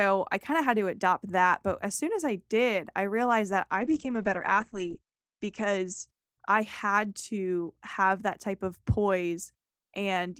so I kind of had to adopt that. But as soon as I did, I realized that I became a better athlete because I had to have that type of poise and